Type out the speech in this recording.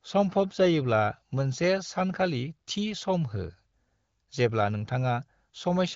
संभव जायोब्ला मोनसे सानखालि थि सम हो, जेब्ला नोंथाङा समस्यानि